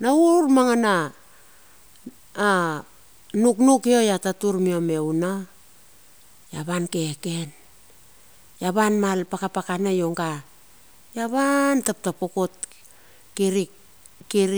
na urmanga na, a nuknuk ia tatar mia me una, ia van keken. Ya van mal pakapakana ionga ia van tap tapokot kir i kir